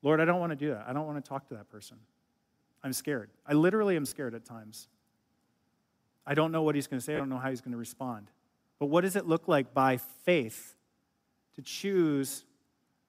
Lord, I don't want to do that. I don't want to talk to that person. I'm scared. I literally am scared at times. I don't know what he's going to say. I don't know how he's going to respond. But what does it look like by faith to choose